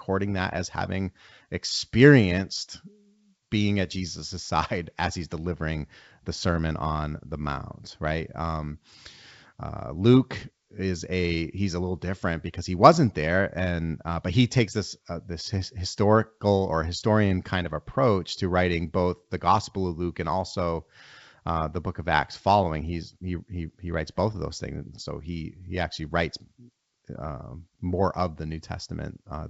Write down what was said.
recording that as having experienced being at Jesus' side as he's delivering the Sermon on the Mount. Right. Um, uh, luke is a he's a little different because he wasn't there and uh, but he takes this uh, this his historical or historian kind of approach to writing both the gospel of luke and also uh, the book of acts following he's he, he he writes both of those things so he he actually writes um, more of the New Testament uh,